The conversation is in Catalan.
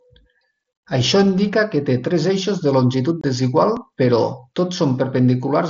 Això indica que té tres eixos de longitud desigual però, tots són perpendiculars